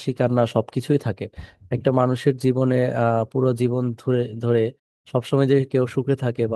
কান্না সবকিছুই থাকে একটা মানুষের জীবনে আহ, পুরো জীবন ধরে ধরে সবসময় যে কেউ সুখে থাকে বা